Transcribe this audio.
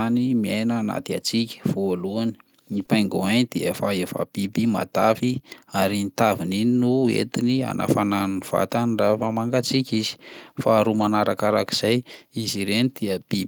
miaina anaty hatsiaka: voalohany, ny pingouin dia efa- efa biby matavy ary iny taviny iny no entiny hanafanany ny vatany raha vao mangatsiaka izy; faharoa manarakarak'izay, izy ireny dia biby